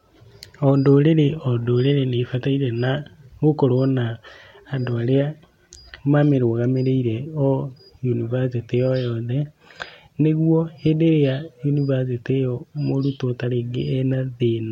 O ndũrĩrĩ o ndũrĩri nĩ ibataire gũkorwo na andũ arĩa mamĩrũgamĩrĩire o yunibaciti o yothe, ni guo hĩndĩ ĩrĩa yunibacĩtĩ ĩyo mũrutwo tarĩngĩ ena thĩna,